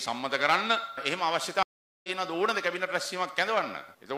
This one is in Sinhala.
සම්මත කරන්න එහෙම අවශ්‍යතාවයක් තියෙනවද ඕනද කැබිනට් රැස්වීමක් කැඳවන්න එතකොට